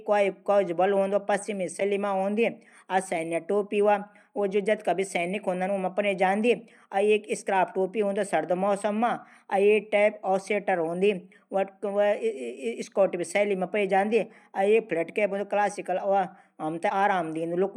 कॉजबल हूंदी व पश्चिमी शैली मा पहने जांदी। सैन्य टोपी सैनिक पहनदन।